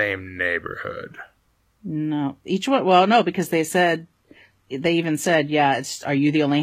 same neighborhood. No, each one. Well, no, because they said they even said, "Yeah, it's are you the only